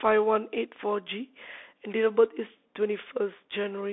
five one eight four G and date of birth is twenty first January